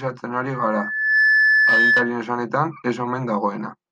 normalizatzen ari gara, agintarien esanetan ez omen dagoena.